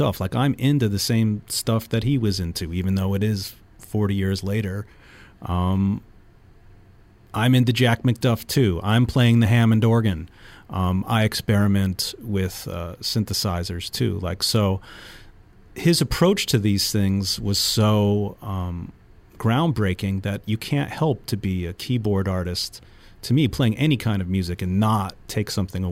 stuff. Like I'm into the same stuff that he was into, even though it is 40 years later. Um, I'm into Jack McDuff too. I'm playing the Hammond organ. Um, I experiment with uh, synthesizers too. Like so, his approach to these things was so um, groundbreaking that you can't help to be a keyboard artist. To me, playing any kind of music and not take something